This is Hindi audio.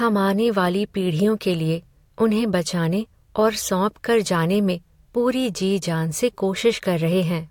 हम आने वाली पीढ़ियों के लिए, उन्हें बचाने और सौंप कर जाने में पूरी जी जान से कोशिश कर रहे हैं।